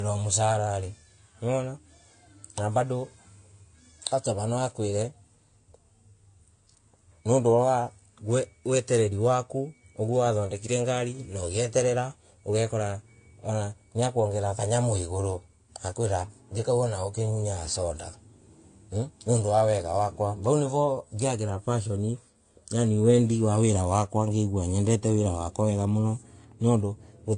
ooh musarari, na bado customer nwa akwire nondowa watereri waku oguo wathondekire ngari na ugieterera ugaka nia kwangerera tanyamo igoro ogakwira thiekau anawe okanyunyaga soda, mmmh, nondo wa wega wakwa, vau nivo ngiagira passioni yaani wendi wa wira wakwa ngagua nyendete wira waka wega muno nendo